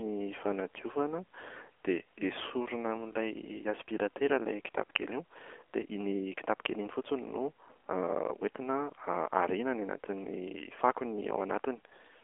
ny fanadiovana an, dia esorina amin’ilay aspiratera ilay kitapo kely io dia iny kitapo kely iny fotsiny no hoentina ariana any anatin’ny fako ny ao anatiny.